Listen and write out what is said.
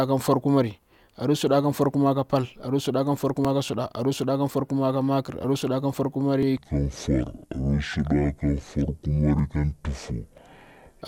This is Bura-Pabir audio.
ka foar kummari, ardu suɗa ka foar kumari ka pal, aruu suɗa ka foar kumari ka suɗa, aruu suɗa ka foar kummari ka makr, aruu suda ka foar kumari ka foar, aruu suda ka foar kummari ka tuhfu,